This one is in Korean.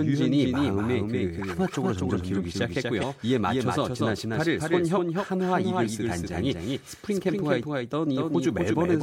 류현진이 마음의 그 한화 쪽으로 점점 기울기 시작했고요. 이에 맞춰서 지난 18일 손혁 한화 이글스 단장이 스프링 캠프가 했더니 호주 멜버른에서